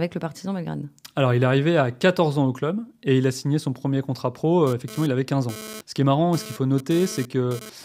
avec le Partizan Belgrade. Alors, il est arrivé à 14 ans au club et il a signé son premier contrat pro. effectivement, il avait 15 ans. Ce qui est marrant, et ce qu'il faut noter, c'est que